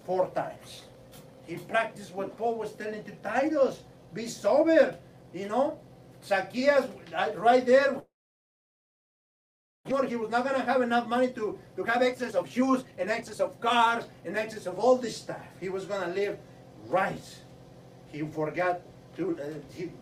four times. He practiced what Paul was telling to Titus be sober, you know. Zacchaeus, right there, more. He was not going to have enough money to, to have excess of shoes and excess of cars and excess of all this stuff. He was going to live right. He forgot to, uh, he,